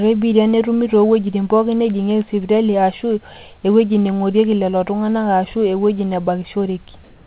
e biitia netumi toowuejitin pooki neejing'ieki sipitali aashu ewueji neing'orieki lelo tung'anak aashu ewueji nebakishoreki